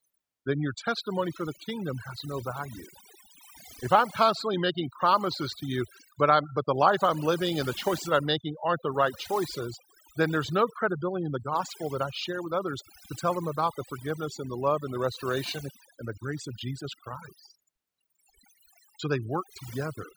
then your testimony for the kingdom has no value. If I'm constantly making promises to you, but, I'm, but the life I'm living and the choices that I'm making aren't the right choices, then there's no credibility in the gospel that I share with others to tell them about the forgiveness and the love and the restoration and the grace of Jesus Christ. So they work together